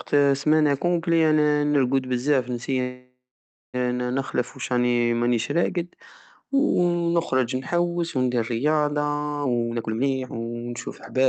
سمانة كومبلي انا نرقد بزاف نسي نخلف وش ران- مارانيش راقد ونخرج نحوس وندير رياضة وناكل مليح ونشوف